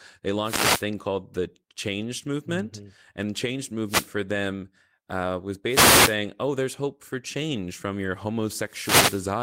they launched this thing called the Changed Movement. Mm-hmm. And Changed Movement for them uh, was basically saying, oh, there's hope for change from your homosexual desires.